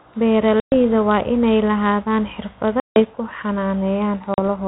Beeralayda waa inay lahaadaan xirfado ay ku xanaaneeyaan xoolahooda.